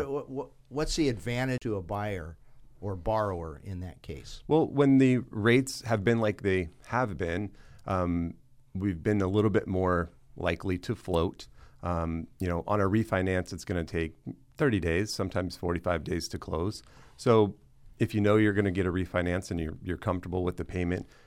what what's the advantage to a buyer or borrower in that case? Well, when the rates have been like they have been, um, we've been a little bit more likely to float. Um, you know, on a refinance, it's going to take 30 days, sometimes 45 days to close. So if you know you're going to get a refinance and you're, you're comfortable with the payment,